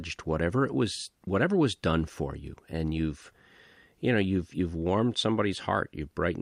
whatever it was whatever was done for you and you've you know you've you've warmed somebody's heart you've brightened